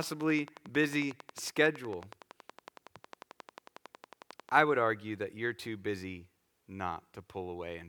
impossibly busy schedule? I would argue that you're too busy not to pull away and